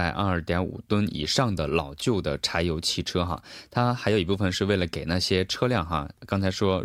二点五吨以上的老旧的柴油汽车哈，它还有一部分是为了给那些车辆哈，刚才说